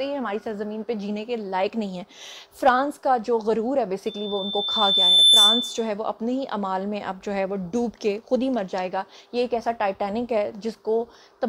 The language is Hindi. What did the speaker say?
थे ये हमारी सरजमीन पर जीने के लायक नहीं है फ्रांस का जो गरूर है बेसिकली वो उनको खा गया है फ्रांस जो है वो अपने ही अमाल में अब जो है वो डूब के खुद ही मर जाएगा ये एक ऐसा टाइटैनिक है जिसको